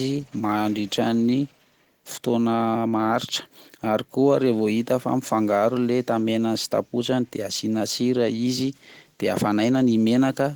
mandritra ny fotoana maharitra ary koa revo hita fa mifangaro le tamenany sy tapotsiny dia asina sira izy de afanaina ny menaka